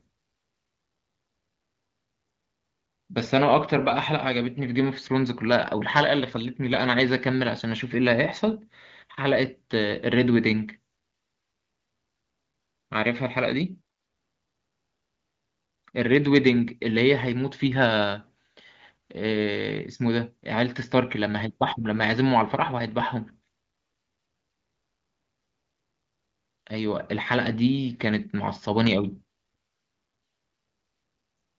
بس انا اكتر بقى حلقه عجبتني في جيم اوف ثرونز كلها او الحلقه اللي خلتني لا انا عايز اكمل عشان اشوف ايه اللي هيحصل حلقه الريد ويدنج عارفها الحلقه دي الريد ويدنج اللي هي هيموت فيها آه، اسمه ده عيلة ستارك لما هيذبحهم لما هيعزمهم على الفرح وهيذبحهم ايوه الحلقه دي كانت معصباني قوي